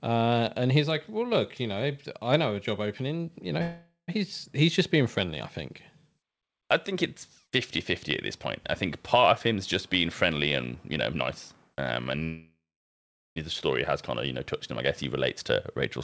uh, and he's like, "Well, look, you know, I know a job opening. You know, he's he's just being friendly. I think. I think it's 50 50 at this point. I think part of him's just being friendly and, you know, nice. Um, and the story has kind of, you know, touched him. I guess he relates to Rachel's